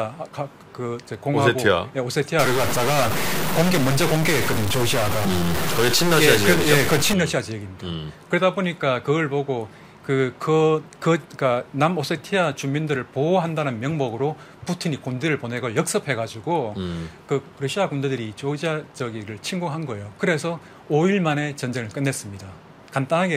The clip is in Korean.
그 공화국 오세티아. 예, 오세티아를 갔다가 공개 먼저 공개했거든요 조지아가. 음, 그게 친러시아 예, 그, 지역이죠. 그, 예, 그 친러시아 음. 지역입니다. 음. 그러다 보니까 그걸 보고 그, 그, 그, 그러니까 남오세티아 주민들을 보호한다는 명목으로 푸틴이 군대를 보내고 역습해가지고 음. 그 러시아 군대들이 조지아 저기를 침공한 거예요. 그래서 5일 만에 전쟁을 끝냈습니다. 간단하게